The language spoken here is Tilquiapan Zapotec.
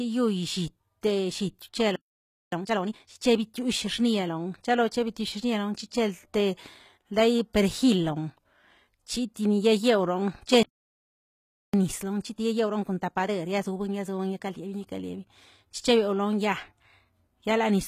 yuꞌu illit llit cheloni chebitiush xniꞌelon che- chebitiesh xnielon chechelte daꞌyi peregiloꞌn, chiti yeyeuroꞌn che nislon yeyeuron kon tapadereꞌ yazowen yazowen yacalien yacalien chcheuronya ya- yalaꞌa nis